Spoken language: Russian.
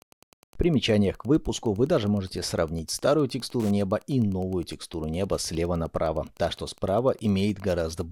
В примечаниях к выпуску вы даже можете сравнить старую текстуру неба и новую текстуру неба слева направо. Та, что справа, имеет гораздо